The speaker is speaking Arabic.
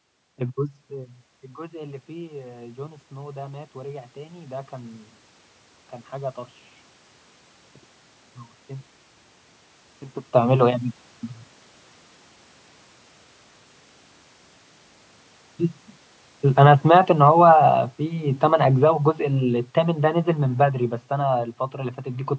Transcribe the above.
الجزء الجزء اللي فيه جون سنو ده مات ورجع تاني ده كان كان حاجة طرش انت- انتوا بتعملوا إيه؟ يعني انا سمعت ان هو في 8 اجزاء والجزء الثامن ده نزل من بدري بس انا الفترة اللي فاتت دي كنت